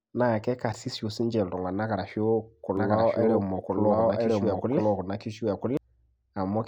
naa kekarsisu sinche iltung'anak arashu kulo airemok lokuna kishu ekule amu